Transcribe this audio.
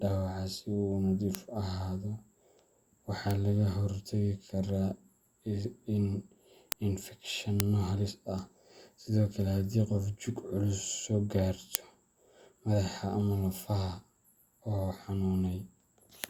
dhaawaca si uu u nadiif ahaado, waxaa laga hortagi karaa infekshanno halis ah. Sidoo kale, haddii qof jug culus ka soo gaarto madaxa ama lafaha, oo xanunay.